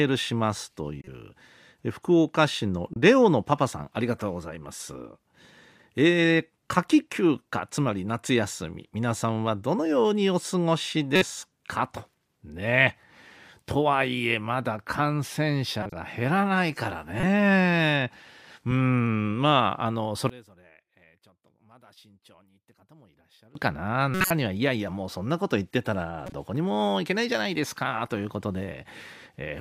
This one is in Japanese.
ールしますという福岡市のレオのパパさんありがとうございます。えー、夏季休暇つまり夏休み皆さんはどのようにお過ごしですかとねとはいえまだ感染者が減らないからね。うん、まあ、あの、それぞれ、えー、ちょっとまだ慎重にって方もいらっしゃるかな。中には、いやいや、もうそんなこと言ってたら、どこにも行けないじゃないですか、ということで、え